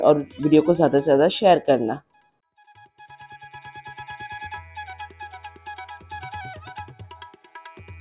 और वीडियो को ज़्यादा से ज़्यादा शेयर करना